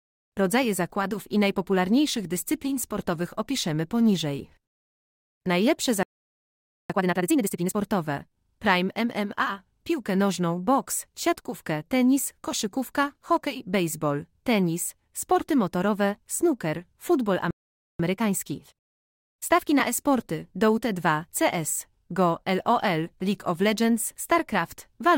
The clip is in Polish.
Rodzaje zakładów i najpopularniejszych dyscyplin sportowych opiszemy poniżej. Najlepsze zakłady na tradycyjne dyscypliny sportowe: Prime MMA, piłkę nożną, boks, siatkówkę, tenis, koszykówka, hokej, baseball, tenis, sporty motorowe, snooker, futbol amerykański. Stawki na e-sporty: DOT2, CS, go, LOL, League of Legends, StarCraft,